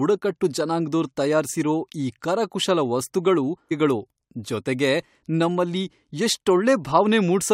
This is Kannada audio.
ಬುಡಕಟ್ಟು ಜನಾಂಗ್ದೋರ್ ತಯಾರ್ಸಿರೋ ಈ ಕರಕುಶಲ ವಸ್ತುಗಳು ಸ್ಮರಣಿಕೆಗಳು, ಜೊತೆಗೆ ನಮ್ಮಲ್ಲಿ ಎಷ್ಟೊಳ್ಳೆ ಭಾವ್ನೆ